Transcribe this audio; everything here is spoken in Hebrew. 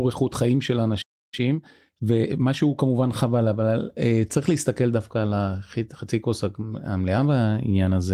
איכות חיים של אנשים. ומה שהוא כמובן חבל אבל uh, צריך להסתכל דווקא על החצי כוס המלאה בעניין הזה